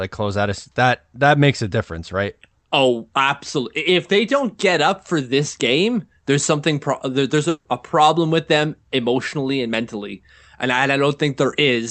like close out? A, that that makes a difference, right? Oh, absolutely. If they don't get up for this game, there's something pro- there, there's a, problem with them emotionally and mentally. And I, I don't think there is.